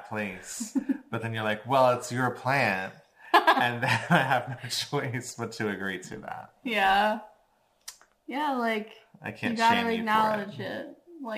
place. but then you're like, well, it's your plant. and then I have no choice but to agree to that. Yeah. Yeah, like I can't you gotta acknowledge you it. it. Like